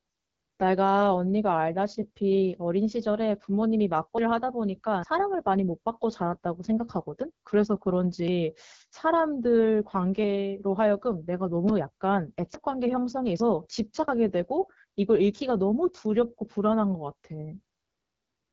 내가 언니가 알다시피 어린 시절에 부모님이 맞벌이를 하다 보니까 사랑을 많이 못 받고 자랐다고 생각하거든? 그래서 그런지 사람들 관계로 하여금 내가 너무 약간 애착 관계 형성에 있어서 집착하게 되고, 이걸 잃기가 너무 두렵고 불안한 것 같아.